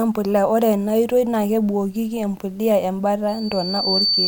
empuliya:Ore ena enaoitoi naa kebukoki empuliya embata ntonaa oorkiek.